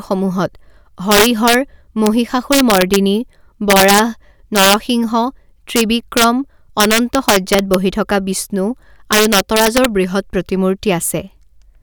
মন্দিৰসমূহত হৰিহৰ, মহিষাসুৰমৰ্দিনী, বৰাহ, নৰসিংহ, ত্ৰিবিক্ৰম, অনন্ত শয্যাত বহি থকা বিষ্ণু আৰু নটৰাজৰ বৃহৎ প্ৰতিমূৰ্তি আছে।